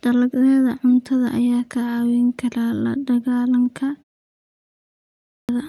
Dalagyada cuntada ayaa kaa caawin kara la dagaallanka